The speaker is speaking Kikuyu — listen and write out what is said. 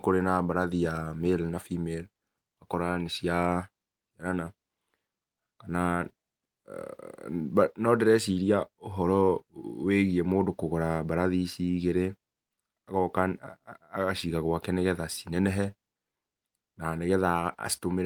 kũrĩ na mbarathi ya male na female ũgakora nĩ ciagana na no ndĩreciria ũhoro wĩgie mũndũ kũgũra mbarathi ici igĩrĩ agoka agaciga gwake nĩgetha cinenehe na nĩgetha acitũmĩre